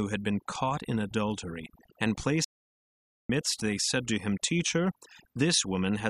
who had been caught in adultery, and placing midst, they said to him, Teacher, this woman has